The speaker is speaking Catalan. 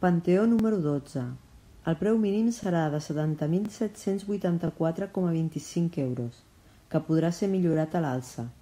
Panteó número dotze: el preu mínim serà de setanta mil set-cents vuitanta-quatre coma vint-i-cinc euros, que podrà ser millorat a l'alça.